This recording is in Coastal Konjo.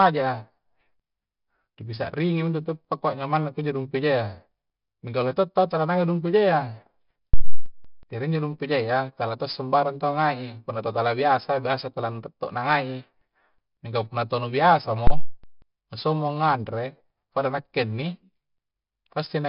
pamajja'a di sa'ringi mi intu teppa kua nyamanna intu dumpi eja ya mingka lohe to tau tala na ngae dumpi eja ya jari intu dumpi eja ya tala to' sambarang tu ngaei punna to tala biasa biasa tala to tta na ngaei, mingka tolo biasa mo asongo nganre punna nakke inni pasti na